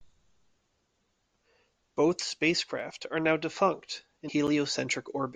Both spacecraft are now defunct in heliocentric